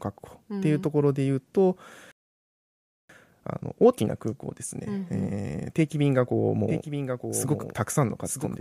確保っていうところで言うと、うん、あの大きな空港ですね、うん、えー、定期便がこうもうすごくたくさんの数飛んで